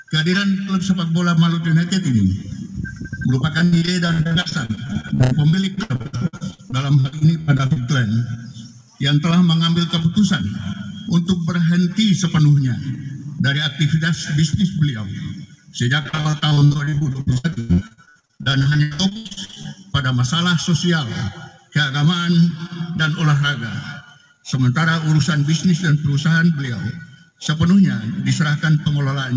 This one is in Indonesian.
Kehadiran klub sepak bola Maluku United ini merupakan ide dan gagasan dari pemilik klub dalam hal ini pada Vincent yang telah mengambil keputusan untuk berhenti sepenuhnya dari aktivitas bisnis beliau sejak awal tahun 2021 dan hanya fokus pada masalah sosial, keagamaan, dan olahraga. Sementara urusan bisnis dan perusahaan beliau sepenuhnya diserahkan pengelolaannya